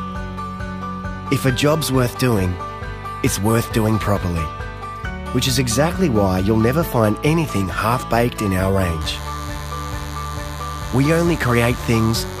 If a job's worth doing, it's worth doing properly. Which is exactly why you'll never find anything half baked in our range. We only create things